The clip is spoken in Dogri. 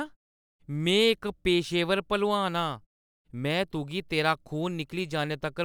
में इक पेशेवर भलोआन आं ! में तुगी तेरा खून निकली जाने तक्कर